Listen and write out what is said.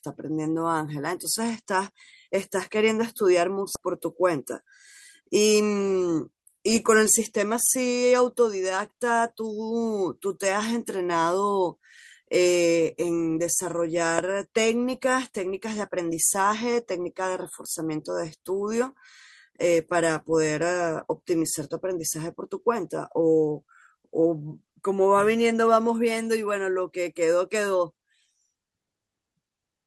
está aprendiendo Ángela? Entonces estás, estás queriendo estudiar música por tu cuenta. Y, mm, y con el sistema así autodidacta, tú, tú te has entrenado eh, en desarrollar técnicas, técnicas de aprendizaje, técnicas de reforzamiento de estudio, eh, para poder eh, optimizar tu aprendizaje por tu cuenta. O, o como va viniendo, vamos viendo y bueno, lo que quedó, quedó.